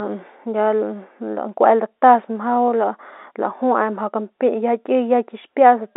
lankuel nda taz mjau lajue ya kixpiats